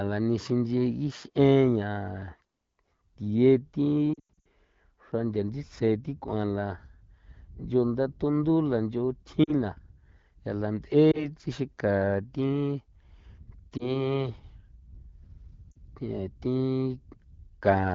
la nixin nchi ix'eña thiye thi xra ntha nchitsje tik'uan la yunda tundu la nchu tjin la ya la nth'e tsixin ka ka thin thin thin a thi ka